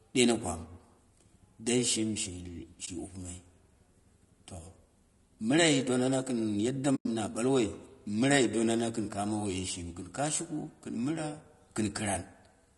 ɗemo kwam, dai shɨ mi shi wu pumai, to, mɨrai donana kɨn yadda mɨna ɓalwoi, mɨrai don ona kɨn kamo woyi shimi, kɨn kashɨ ku, kɨn mɨra lɨn kɨran